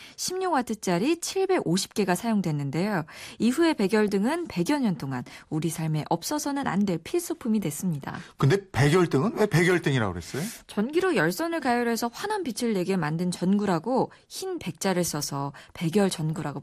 16와트짜리 750개가 사용됐는데요. 이후에 백열등은 100여 년 동안 우리 삶에 없어서는 안 될 필수품이 됐습니다. 근데 백열등은 왜 백열등이라고 그랬어요? 전기로 열선을 가열해서 환한 빛을 내게 만든 전구라고 흰 백자를 써서 백열 전구라고